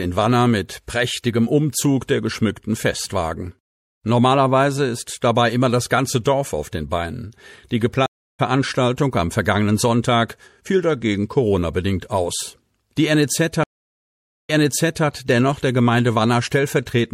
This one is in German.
in Wanner mit prächtigem Umzug der geschmückten Festwagen. Normalerweise ist dabei immer das ganze Dorf auf den Beinen. Die geplante Veranstaltung am vergangenen Sonntag fiel dagegen Corona-bedingt aus. Die NEZ hat dennoch der Gemeinde Wanner stellvertretend